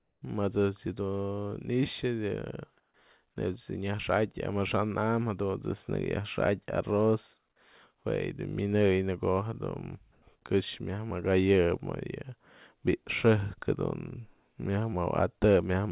Mëdë ejt's dun i'ixë yë nebiat's ejt's yë nyaka ya'aj xa'aty amaxa'an am jadunt's ëjt's naka yaj xa'aty arroz, jue yë mi'inëy në ko'o jedun këxë myaj makayëp mëyë bi'i xë'ëk jadun myawmëwatëtëp